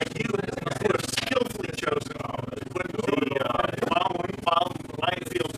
like you who have skillfully chosen to put the uh, bomb, bomb minefield